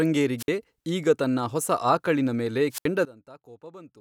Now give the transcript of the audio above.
ಶೃಂಗೇರಿಗೆ ಈಗ ತನ್ನ ಹೊಸ ಆಕಳಿನ ಮೇಲೆ ಕೆಂಡದಂತ ಕೋಪ ಬಂತು.